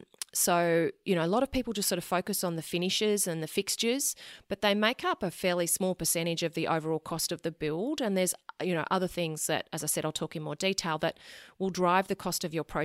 so, you know, a lot of people just sort of focus on the finishes and the fixtures, but they make up a fairly small percentage of the overall cost of the build. And there's, you know, other things that, as I said, I'll talk in more detail that will drive the cost of your project